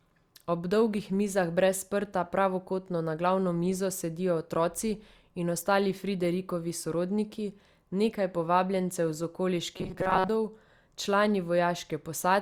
Ob dolgih mizah brez prta pravokotno na glavno mizo sedijo otroci in ostali Friderikovi sorodniki, nekaj povabljencev z okoliških gradov, člani vojaške posadke,